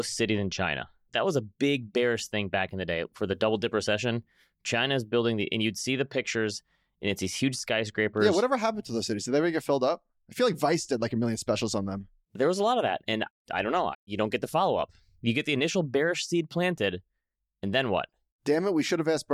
cities in China. That was a big bearish thing back in the day for the double dip recession. China's building the, and you'd see the pictures, and it's these huge skyscrapers. Yeah, whatever happened to those cities? Did they ever get filled up? I feel like Vice did like a million specials on them. There was a lot of that. And I don't know, you don't get the follow up. You get the initial bearish seed planted, and then what? Damn it, we should have asked